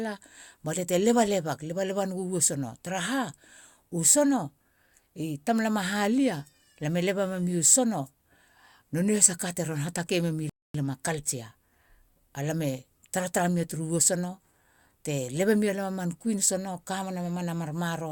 ba lie te leba lebak. leba leba nugu wisono tra ha u sono i tam lam a halia lame leba memiu sono nonei hasa kate ron hatakei memi lam a culture. A lam e tara tara mi turu wisono. te leba mia lam a man kuin sono. kamena mamanaman maroro